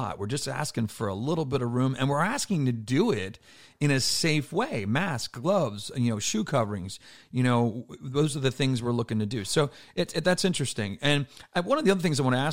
lot. We're just asking for a little bit of room and we're asking to do it in a safe way. Mask, gloves, you know, shoe coverings, you know, those are the things we're looking to do. So it that's interesting. And one of the other things I want to ask